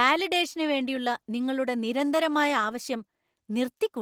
വാലിഡേഷന് വേണ്ടിയുള്ള നിങ്ങളുടെ നിരന്തരമായ ആവശ്യം നിര്‍ത്തിക്കൂടെ?